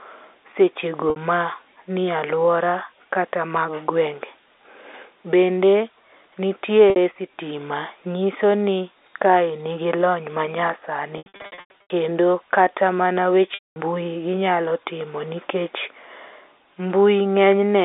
secho go ma nie alwora kata mag gwenge. Bende nitiere sitima nyiso ni kae nigi lony manyasani. Kendo kata mana weche mbui ginyalo timo nikech mbui ng'enyne